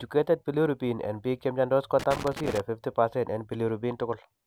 Conjugated bilirubin en bik che miandos kotam kosire 50% en bilirubin tugul